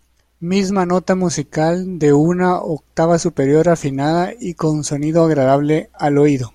Misma nota musical de una octava superior, afinada y con sonido agradable al oído.